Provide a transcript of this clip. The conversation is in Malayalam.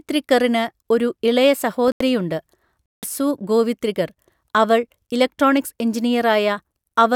ഗോവിത്രിക്കറിന് ഒരു ഇളയ സഹോദരിയുണ്ട്, അർസൂ ഗോവിത്രികർ, അവൾ ഇലക്ട്രോണിക്സ് എഞ്ചിനീയറായ അവർ